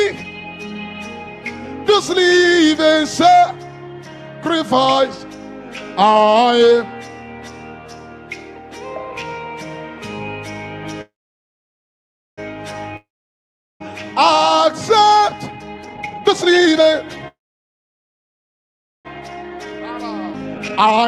this living sacrifice? I accept this living. I